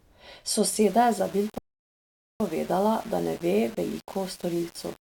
Soseda je za Bild povedala, da ne ve veliko o storilcu.